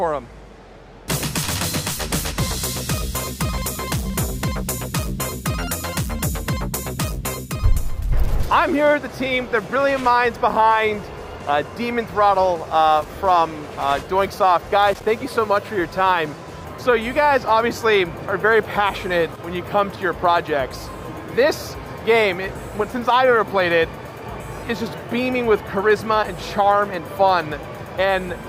for them. I'm here with the team, the brilliant minds behind uh, Demon Throttle uh, from uh, Doinksoft. Guys, thank you so much for your time. So you guys obviously are very passionate when you come to your projects. This game, it, since I've ever played it, is just beaming with charisma and charm and fun. And